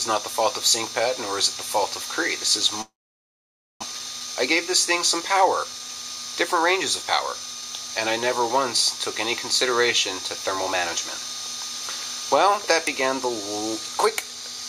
is not the fault of SinkPAD, nor is it the fault of Cree. This is my I gave this thing some power, different ranges of power, and I never once took any consideration to thermal management. Well, that began the quick